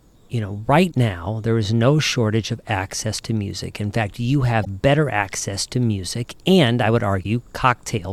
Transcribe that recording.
you know, right now, there is no shortage of access to music. In fact, you have better access to music and, I would argue, cocktail